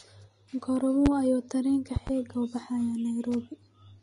goorma ayuu tareenka xiga u baxayaa nairobi